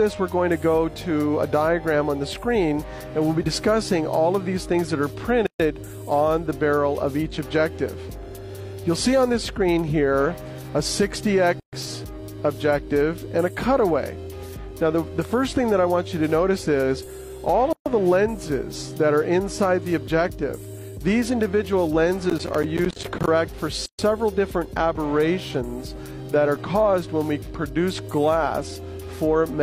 this, we're going to go to a diagram on the screen and we'll be discussing all of these things that are printed on the barrel of each objective. You'll see on this screen here a 60x objective and a cutaway. Now the, the first thing that I want you to notice is all of the lenses that are inside the objective these individual lenses are used to correct for several different aberrations that are caused when we produce glass for